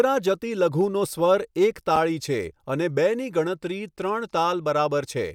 જતિ લઘુનો સ્વર એક તાળી છે અને બેની ગણતરી ત્રણ તાલ બરાબર છે.